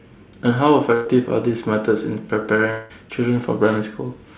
and how effective are these methods in preparing children for primary school